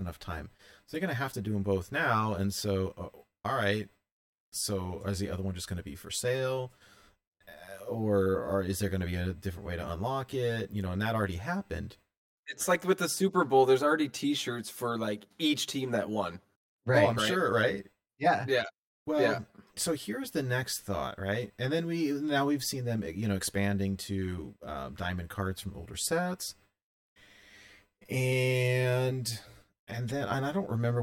enough time. So they're gonna have to do them both now. And so, uh, all right. So is the other one just gonna be for sale? Uh, or, or is there going to be a different way to unlock it? You know, and that already happened. It's like with the Super Bowl, there's already T-shirts for like each team that won. Right. Oh, I'm right? sure, right? Yeah. Yeah. Well, yeah. so here's the next thought, right? And then we now we've seen them, you know, expanding to um, diamond cards from older sets, and and then and I don't remember